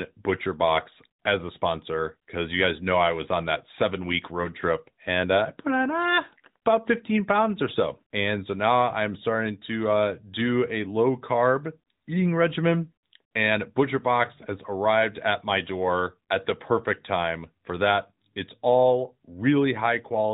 ButcherBox as a sponsor because you guys know I was on that seven week road trip and uh, uh about 15 pounds or so. And so now I'm starting to uh, do a low carb eating regimen. And ButcherBox has arrived at my door at the perfect time for that. It's all really high